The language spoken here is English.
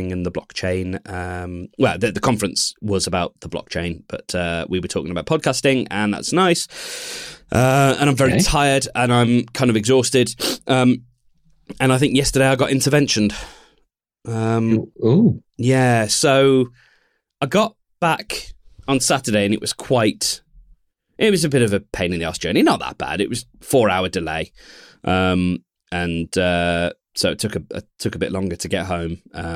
and the blockchain. Um, well, the, the, conference was about the blockchain, but uh, we were talking about podcasting, and that's nice. Uh, and I'm very okay. tired, and I'm kind of exhausted. Um, and I think yesterday I got interventioned. Um, yeah. So I got back on Saturday, and it was quite it was a bit of a pain in the ass journey. Not that bad. It was four hour delay, um, and uh, so it took a it took a bit longer to get home um,